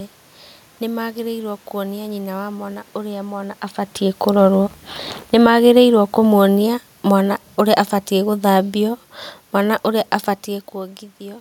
nĩ magĩrĩirwo kũonia nyina wa mwana ũrĩa mwana abatie kũrorwo ,nĩ magĩrĩirwo kũmwonia mwana ũrĩa abatie gũthambio, mwana ũrĩa abatie kũongithio,